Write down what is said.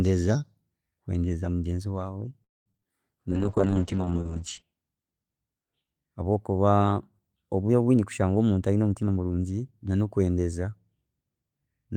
kwendeza kwendeza mugyenzi waawe na nokuba nomutima murungi habwokuba obwiire obwingi kushanga omuntu ayine omutima murungi nokwendeza na